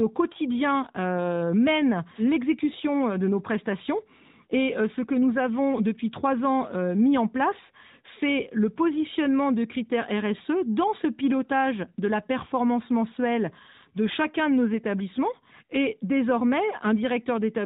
au quotidien, mènent l'exécution de nos prestations. Et euh, ce que nous avons depuis trois ans euh, mis en place, c'est le positionnement de critères RSE dans ce pilotage de la performance mensuelle de chacun de nos établissements. Et désormais, un directeur